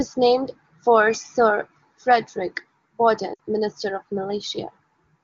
was named for Sir Frederick Borden, Minister of Militia.